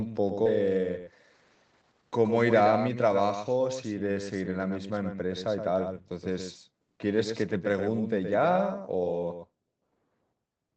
un poco sobre cómo irá mi trabajo, si iré seguir en la misma empresa y tal. Entonces, ¿quieres que te pregunte ya o...?